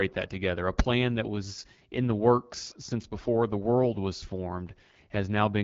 that together. A plan that was in the works since before the world was formed has now been